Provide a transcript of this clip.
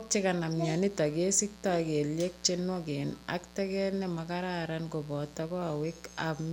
che kanam myanitok kesiktai kelyek che nywaken ak teget ne ma kararan kopoto kawek ap